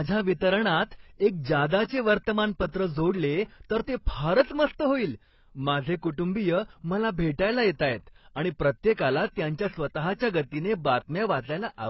वितरणात एक जादाचे वर्तमानपत्र जोडले तर ते फारच मस्त होईल! माझे कुटुंबीय मला भेटायला येतायत आणि प्रत्येकाला त्यांच्या स्वतःच्या गतीने बातम्या वाचायला